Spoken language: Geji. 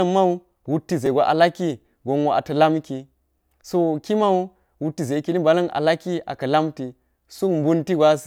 ma̱u wutti ze gwa mago a la̱ki go wo ata̱ lamki, so kimau wuttize kili ba̱la̱n a la̱kki aka̱ la̱mtin suk bunti gwa̱si